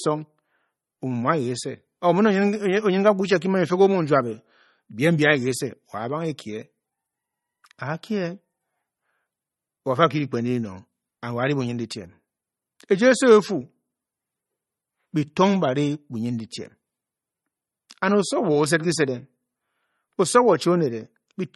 e-song. Omu muu anyi kise or o mu ne onyin ka wu dyichi akie me nyin nfe ge omu, n jua be? biem anyi ke se, wo a a banghee-kie, a a kie woa fi a-kyu dyikpen ndi dinong, and wo a a ni bunyin-dyitiem. E ja oso e-fuu, bii tong ba ri bunyin-dyitiem and osowo o o-sed di sede ng, osowo chi-oned bi